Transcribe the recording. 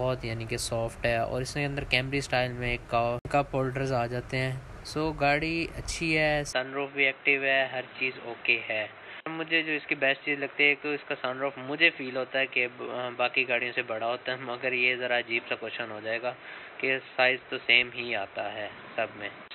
बहुत यानी कि सॉफ्ट है और इसके अंदर कैमरी स्टाइल में एक कप होल्डर्स आ जाते हैं सो गाड़ी अच्छी है सनरूफ भी एक्टिव है हर चीज़ ओके है मुझे जो इसकी बेस्ट चीज़ लगती है एक तो इसका साउंड ऑफ मुझे फ़ील होता है कि बाकी गाड़ियों से बड़ा होता है मगर ये ज़रा अजीब सा क्वेश्चन हो जाएगा कि साइज़ तो सेम ही आता है सब में